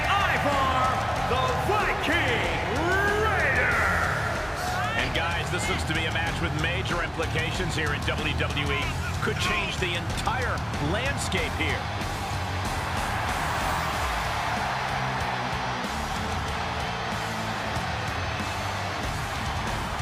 Ivar the Viking Raiders. And guys, this looks to be a match with major implications here in WWE. Could change the entire landscape here.